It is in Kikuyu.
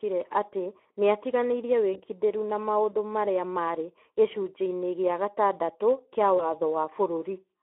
atĩ nĩ atiganĩirie wĩkindĩru na maũndũ marĩa marĩ gĩcunjĩ-inĩ gĩa gatandatũ kĩa watho wa bũrũri.